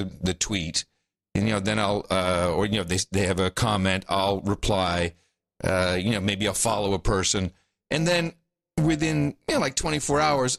the tweet, and you know then I'll uh, or you know they they have a comment, I'll reply, uh, you know maybe I'll follow a person, and then within you know, like 24 hours,